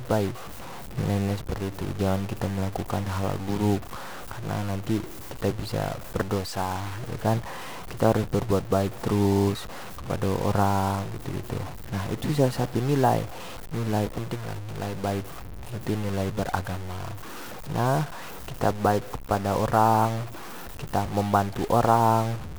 baik, nilai- nilai seperti itu jangan kito melakukan hal- hal buruk karena nanti kita bisa berdosa iya kan, kita harus berbuat baik terus kepado orang gitu- gitu nah itu tu menjadi salah satu jugo nilai- nilai penting lah nilai baik itu nilai ber agama kito baik kepada orang, kita membantu orng,